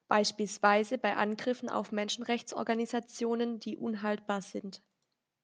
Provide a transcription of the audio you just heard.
Beispielsweise bei Angriffen auf Menschenrechtsorganisationen die unhaltbar sind.